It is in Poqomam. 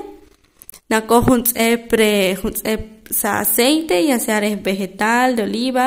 nakoj juntz'ep re' juntz'ep sa aciete ya sea reh vegetal reh oliva